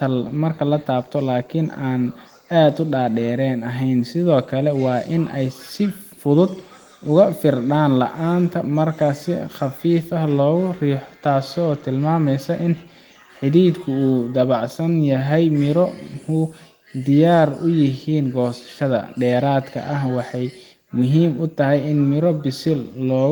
marka la taabto laakiin aan aad u dareere ahayn sidoo kale waa in ay si fudud uga firdhaan laanta marka si khafiif ah loogu riixo taasoo tilmaamaysa in xididku uu dabacsan yahay oo miruhu diyaar u yihiin goosasho dheeraad ahaan waxay muhiim tahay in miro bisil iyo